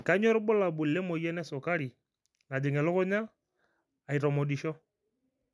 kanyio ibulabul lemoyian esukari najing elukunya aitomodisho